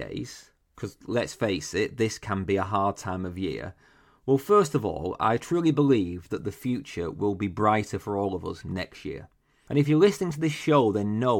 days, because let's face it, this can be a hard time of year, well, first of all, I truly believe that the future will be brighter for all of us next year. And if you're listening to this show, then know